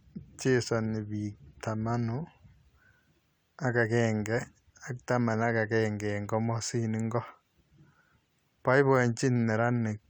chezani biik tamanu ak agenge ak taman ak agenge en komosin, boiboiechin neranik